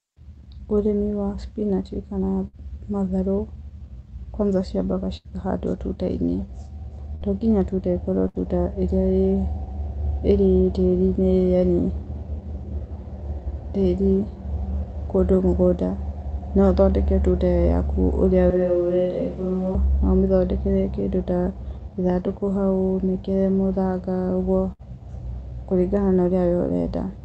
Ũrĩmi wa spinanji kana matharũ kwanja ciambaga cikahandwo tutainĩ. To nginya tuta ĩgakirwo ĩrĩa ĩrĩ tĩri-inĩ, tĩri kũndũ mũgũnda no ũthondeka tuta ĩyaku ũrĩa we ũrenda ĩkorwo, no ũmĩthondeke kĩndũ ta ĩthandũkũ hau ũrĩkĩre mũthanga ũguo kũringana na ũrĩa we ũrenda.